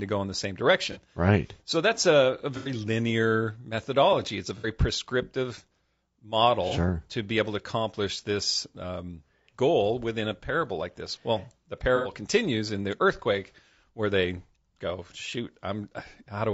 to go in the same direction. Right. So that's a, a very linear methodology. It's a very prescriptive model sure. to be able to accomplish this. Um, goal within a parable like this. Well, the parable continues in the earthquake where they go, shoot, I'm how do